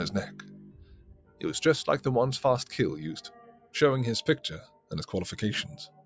his neck. It was just like the ones Fast Kill used, showing his picture and his qualifications.